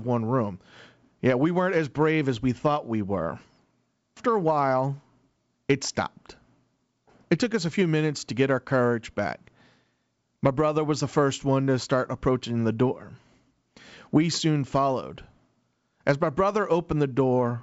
one room. Yeah, we weren't as brave as we thought we were. After a while, it stopped. It took us a few minutes to get our courage back. My brother was the first one to start approaching the door. We soon followed. As my brother opened the door,